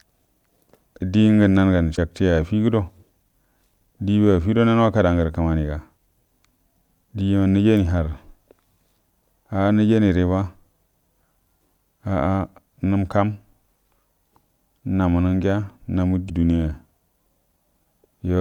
dien gə ciektəya afiguəd, diema afiguədo na wakadə’a ngərə kəmani ga ndəyo nəjanie har, a’a nəjanie riba a’a nəm kam namunə gəa namu duniya ya yuo